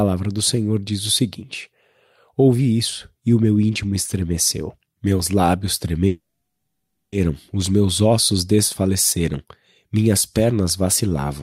palavra do Senhor diz o seguinte: Ouvi isso e o meu íntimo estremeceu. Meus lábios tremeram, os meus ossos desfaleceram, minhas pernas vacilavam.